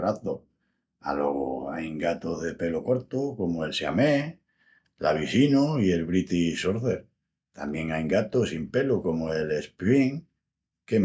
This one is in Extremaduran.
ragdoll. Alogu ain gatus de pelu cortu comu'l siamés, l'abissinu i el british shorthair. Tamién ain gatus sin pelu comu'l sphynx. Qué